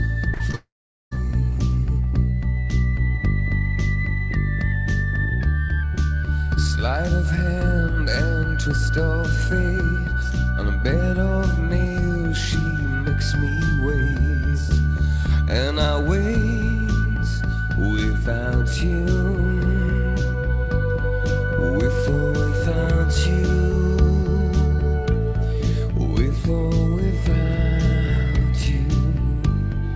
for Sleight of hand and twist of fate. On a bed of nails, she makes me wait. And I wait without you. With or without you.